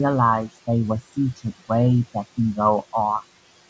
realized they were seated way back in row R.